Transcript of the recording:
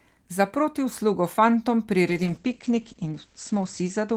Za protiuslugo fantom priredim piknik in smo vsi